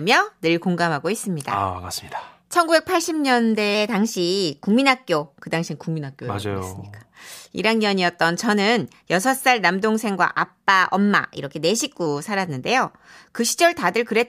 들으며 늘 공감하고 있습니다. 아, 반갑습니다. 1980년대 당시 국민학교, 그 당시엔 국민학교였으니까. 1학년이었던 저는 6살 남동생과 아빠, 엄마, 이렇게 네 식구 살았는데요. 그 시절 다들